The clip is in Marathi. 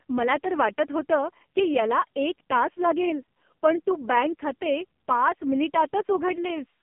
मला तर वाटत होतं की याला एक तास लागेल पण तू बँक खाते पाच मिनिटांतच उघडलेस.